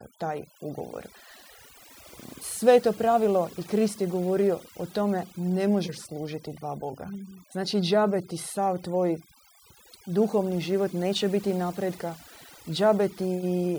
taj ugovor. Sve to pravilo i Krist je govorio o tome ne možeš služiti dva Boga. Mm. Znači džabe ti sav tvoj duhovni život neće biti napredka, džabe ti e,